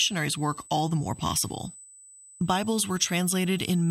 missionaries' work all the more possible. Bibles were translated in